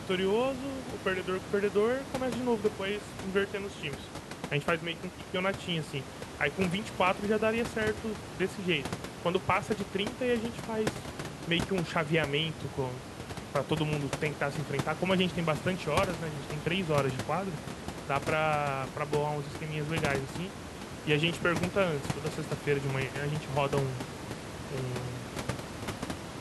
vitorioso, o perdedor com o perdedor, começa de novo depois, invertendo os times. A gente faz meio que um campeonatinho assim. Aí com 24 já daria certo desse jeito. Quando passa de 30 aí a gente faz meio que um chaveamento para todo mundo tentar se enfrentar. Como a gente tem bastante horas, né? A gente tem três horas de quadra, dá para para bolar uns esqueminhas legais assim. E a gente pergunta antes, toda sexta-feira de manhã a gente roda um, um-